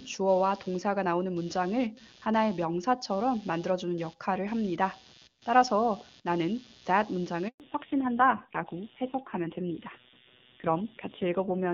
주어와 동사가 나오는 문장을 하나의 명사처럼 만들어주는 역할을 합니다. 따라서 나는 that 문장을 확신한다 라고 해석하면 됩니다. 그럼 같이 읽어보면서